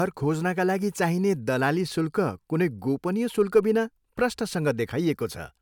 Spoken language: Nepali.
खोज्नका लागि चाहिने दलाली शुल्क कुनै गोपनीय शुल्कबिना प्रस्टसँग देखाइएको छ